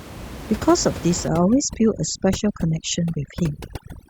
because of this I always feel a special connection with him